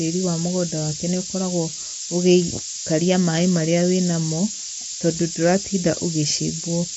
tĩri wa mũgũnda wake nĩ ũkoragwo ũgĩikaria maĩ marĩa wĩnamo tondũ ndũratinda ũgĩcimbwo.